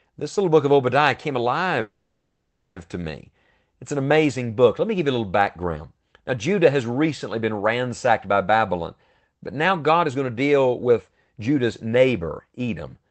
this little book of Obadiah came alive to me. It's an amazing book. Let me give you a little background. Now, Judah has recently been ransacked by Babylon. But now God is going to deal with Judah's neighbor, Edom.